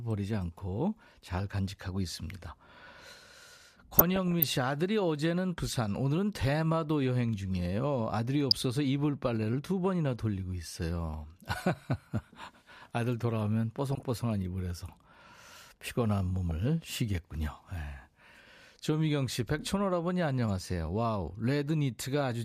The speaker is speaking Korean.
버리지 않고 잘 간직하고 있습니다. 권영미 씨 아들이 어제는 부산, 오늘은 대마도 여행 중이에요. 아들이 없어서 이불 빨래를 두 번이나 돌리고 있어요. 아들 돌아오면 뽀송뽀송한 이불에서 피곤한 몸을 쉬겠군요. 예. 조미경 씨, 백촌오라버니 안녕하세요. 와우, 레드 니트가 아주